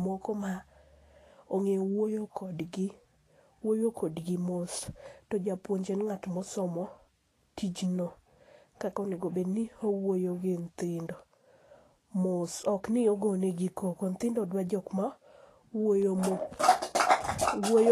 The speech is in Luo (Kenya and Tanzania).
moko ma ong'eyo wuoyo kodgi. Wuoyo kodgi mos, to japuonj en ng'at mosomo tijno, kaka onego obed ni owuoyo gi nyithindo, ok ni ogone gi koko, nyithindo dwa jok ma wuoyo